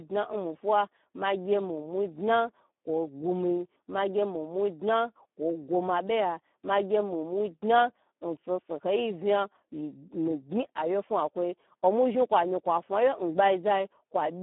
dna n mi fwuwa mi gye mi omwui dna ko gumi ma gye mi omwui dna ko goma boya magye mi omwui dna n saho saho yi vyi mi gye awye fya n koi omwui zhni komi kwafya n gbaizai kwabyi